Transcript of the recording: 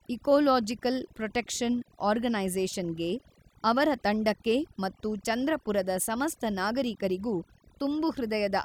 ecological protection organisation ಗೆ, ಅವರ ತಂಡಕ್ಕೆ ಮತ್ತು ಚಂದ್ರಪುರದ ಸಮಸ್ತ ನಾಗರೀಕರಿಗೂ ತುಂಬು ಹೃದಯದ